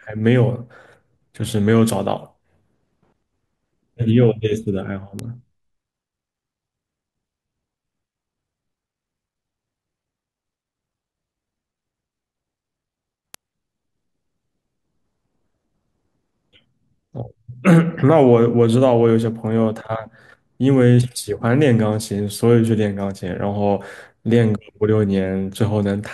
还没有，就是没有找到。那你有类似的爱好吗？哦，那我我知道，我有些朋友他因为喜欢练钢琴，所以去练钢琴，然后练个五六年，最后能